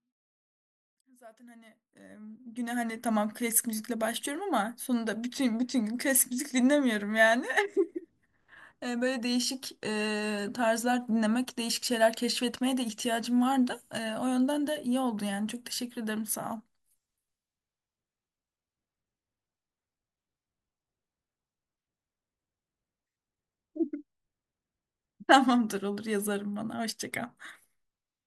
zaten hani e, güne hani tamam klasik müzikle başlıyorum ama sonunda bütün bütün gün klasik müzik dinlemiyorum yani. E, Böyle değişik e, tarzlar dinlemek, değişik şeyler keşfetmeye de ihtiyacım vardı. E, o yönden de iyi oldu yani. Çok teşekkür ederim, sağ ol. Tamamdır, olur yazarım bana. Hoşça kal.